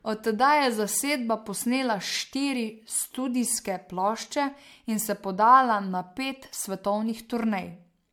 Od tedaj je zasedba posnela štiri studijske plošče in se podala na pet svetovnih turnej.